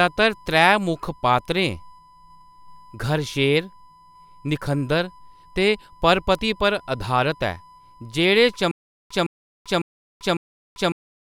जैदातर त्रै मुक्ख पात्रें, घरशेर, निखंदर ते परपति पर अधारत ऐ, जेह्‌‌ड़े